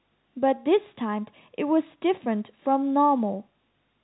but this time it was different from normal